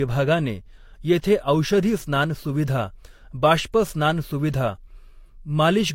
विभागाने येथे औषधी स्नान सुविधा, बाष्पस्नान सुविधा, मालीशगृहे,